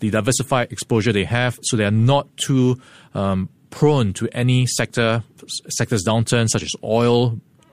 the diversified exposure they have, so they are not too um, prone to any sector sectors downturn such as oil